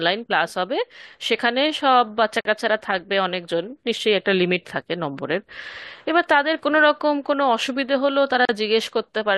online class হবে সেখানে সব বাচ্চা কাচ্চারা থাকবে অনেকজন নিশ্চয়ই একটা লিমিট থাকে নম্বরের এবার তাদের কোনো রকম কোনো অসুবিধে হলো তারা জিজ্ঞেস করতে